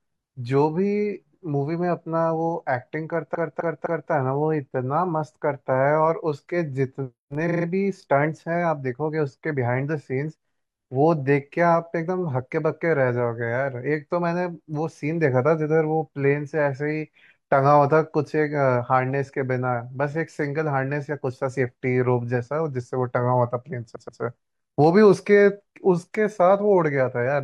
जो भी मूवी में अपना वो एक्टिंग करता है ना वो इतना मस्त करता है और उसके जितने भी स्टंट्स हैं आप देखोगे उसके बिहाइंड द सीन्स वो देख के आप एकदम हक्के बक्के रह जाओगे यार एक तो मैंने वो सीन देखा था जिधर वो प्लेन से ऐसे ही टंगा हुआ था कुछ एक हार्नेस के बिना बस एक सिंगल हार्नेस या कुछ था सेफ्टी रोप जैसा जिससे वो टंगा हुआ था प्लेन से वो भी उसके उसके साथ वो उड़ गया था यार